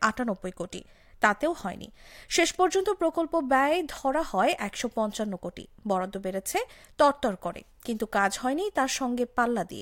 আটানব্বই কোটি তাতেও হয়নি শেষ পর্যন্ত প্রকল্প ব্যয় ধরা হয় একশো পঞ্চান্ন কোটি বরাদ্দ বেড়েছে তরতর করে কিন্তু কাজ হয়নি তার সঙ্গে পাল্লা দিয়ে